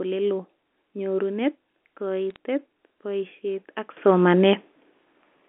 oleloo: nyorunet, kaitet, boishet ak somanet